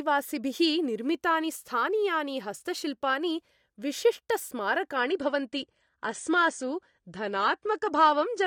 निर्मितानि स्थानीयानि हस्तशिल्पानि विशिष्टस्मारकाणि भवन्ति, अस्मासु धनात्मकभावं